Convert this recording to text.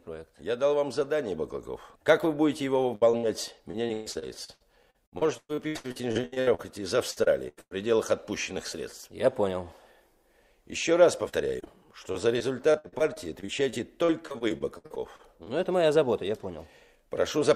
проект. Я дал вам задание, Баклаков. Как вы будете его выполнять, меня не касается. Можете выписывать инженеров хоть из Австралии в пределах отпущенных средств. Я понял. Еще раз повторяю, что за результаты партии отвечаете только вы, Баклаков. Ну, это моя забота, я понял. Прошу